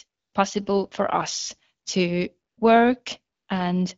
possible for us to work and